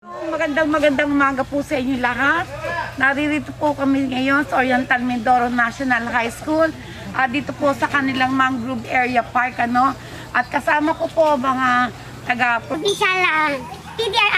magandang magandang umaga po sa inyo lahat. Naririto po kami ngayon sa Oriental Mindoro National High School. Uh, dito po sa kanilang mangrove area park. Ano? At kasama ko po mga taga-provincial uh, ah, PDRRMO,